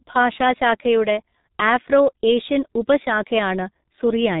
ഭാഷാശാഖയുടെ Afro Asian ഉപശാഖയാണ് സുറിയാനി.